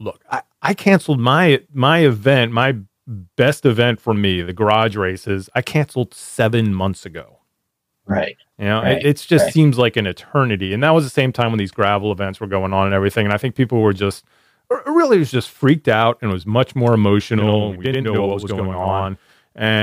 look, I, I canceled my my event, my best event for me, the garage races, I canceled seven months ago. Right. You know, right, it just right. seems like an eternity. And that was the same time when these gravel events were going on and everything. And I think people were just really was just freaked out and was much more emotional and we didn't know what was going on.